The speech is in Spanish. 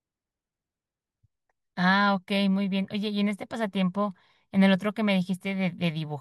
Ah, ok, muy bien. Oye, y en este pasatiempo, en el otro que me dijiste de, de dibujar,